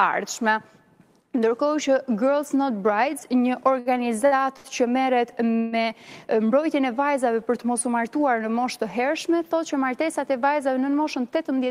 ardhshme. Ndërkohë që Girls Not Brides, një organizat që meret me mbrojtjen e vajzave për të mosu martuar në mosh të hershme, thot që martesat e vajzave në moshën 18